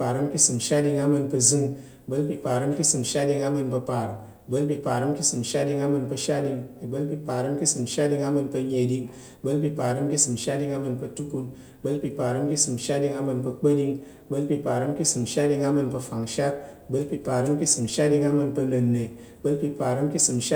parəm ka̱ ìsəm shatɗing azəng. ìgba̱l pa̱ parəm ka̱ ìsəm shatɗing aparəm. ìgba̱l pa̱ parəm ka̱ ìsəm shatɗing ashat. ìgba̱l pa̱ parəm ka̱ ìsəm shatɗing anənɗing. ìgba̱l pa̱ parəm ka̱ ìsəm shatɗing atukun. ìgba̱l pa̱ parəm ka̱ ìsəm shatɗing akpa̱ɗing. ìgba̱l pa̱ parəm ka̱ ìsəm